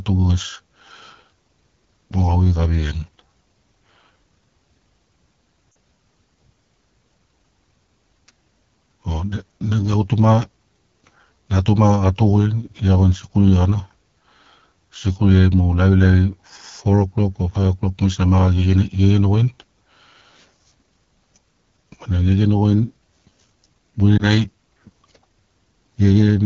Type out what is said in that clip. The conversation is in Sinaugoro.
natugu gesi mo gauvei ga veiani o ne- nega gutuma natuma ga tugurini ge iagoni sikuri gana sikuriai mu lavilavi forouklok o faivouklok mogesina ma gege genogoini benamo ge genogoini murinai ge gereni